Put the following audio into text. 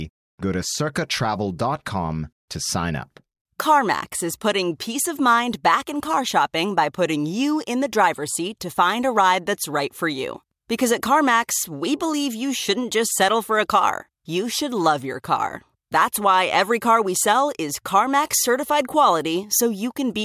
go to cercatravel.com to sign up. CarMax is putting peace of mind back in car shopping by putting you in the driver's seat to find a ride that's right for you. Because at CarMax, we believe you shouldn't just settle for a car, you should love your car. That's why every car we sell is CarMax certified quality so you can be